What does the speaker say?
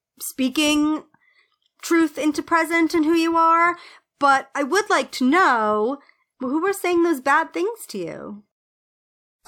speaking truth into present and who you are, but I would like to know who were saying those bad things to you?